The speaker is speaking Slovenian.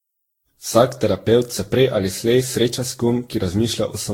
Vsak terapevt se prej ali slej sreča s kom, ki razmišlja o